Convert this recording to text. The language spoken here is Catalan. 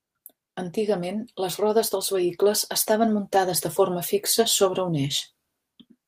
Antigament, les rodes dels vehicles estaven muntades de forma fixa sobre un eix.